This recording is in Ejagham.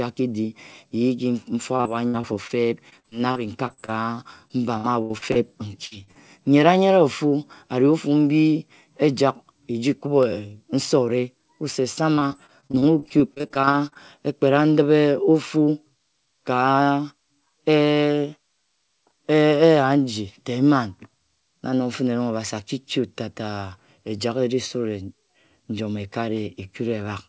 aki-di, nyigi mfo obho anyi-afo fe-eb nnabhe nkak ka mbam abho feb nki. Nyera-nyere ofu, ari ofu mbi ejak eji kub Nse owure. wut se sama, nong oki wut kpet ka ekpera-ndip ofu ka, e eya aji ta eman. Na nong fine-rong obhasi akiki wut ta-ta ejak eji Sure njom ekari-ye, ekura ebhak